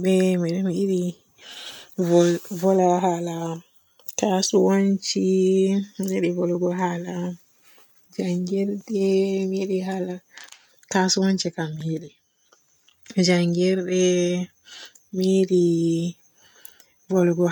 mi ɗon yiɗi vo-vola haala kasuwanci, mi yiɗi volugo haala njanngirde, mi yiɗi haala kasuwanci kam mi yiɗi, njanngirde. Mi yiɗi volugo